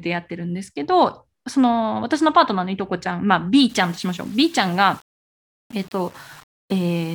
出会ってるんですけどその私のパートナーのいとこちゃん、まあ、B ちゃんとしましょう B ちゃんが、えっとえ